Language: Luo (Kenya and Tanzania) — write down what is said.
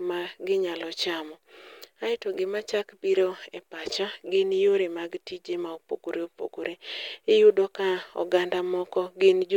maginyalo chamo. Aeto gimachak biro e pacha gin yore mag tije ma opogore opogore. Iyudo ka oganda moko gin